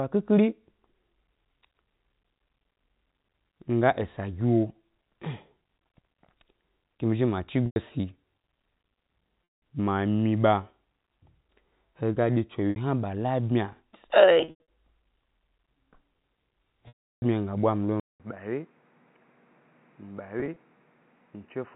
khikhiri, nga esa gi wo, mi zhi ma chigbe si ma myi ɓa, he ɗye chewyi hna ɓa la bmya sereyi, bmya nga ɓwa nlo nɓa ʻwye nɓa ʻwye, nche ʻfa